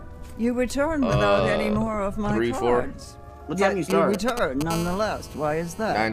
You return without uh, any more of my three, cards. What time you start? You return nonetheless. Why is that? 9,